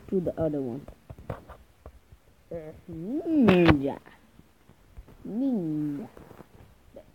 to the other one. Ninja. Ninja.